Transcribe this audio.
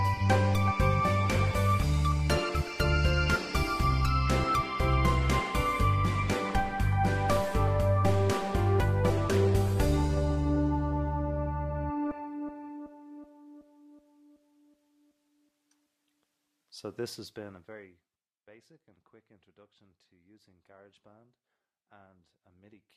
So this has been a very basic and quick introduction to using GarageBand and a MIDI